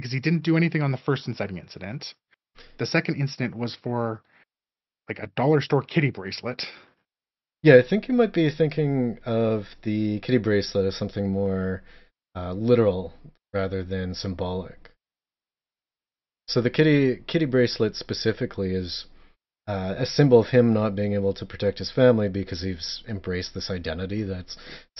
Because he didn't do anything on the first inciting incident. The second incident was for like a dollar store kitty bracelet. Yeah, I think you might be thinking of the kitty bracelet as something more uh, literal rather than symbolic. So the kitty kitty bracelet specifically is uh, a symbol of him not being able to protect his family because he's embraced this identity that's